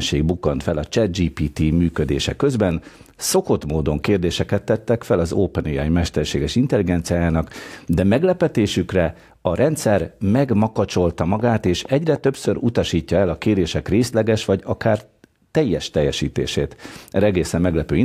bukkant fel a ChatGPT működése közben. Szokott módon kérdéseket tettek fel az OpenAI mesterséges intelligenciájának, de meglepetésükre a rendszer megmakacsolta magát, és egyre többször utasítja el a kérések részleges vagy akár teljes teljesítését. Erre egészen meglepő